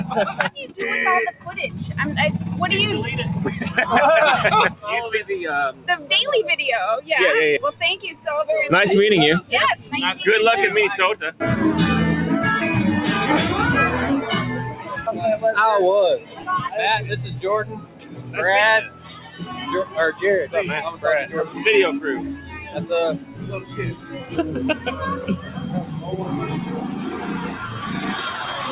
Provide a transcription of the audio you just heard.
what do you do with all the footage? I'm, I, what do you... Delete it. you see the... Um, the daily video, yeah. Yeah, yeah, yeah. Well, thank you so very much. Nice meeting you. Yes, nice, nice Good luck in Minnesota. I was. Matt, this is Jordan. Nice Brad. Or Jared. What's up, man? Brad. Video crew. That's us. Oh shit.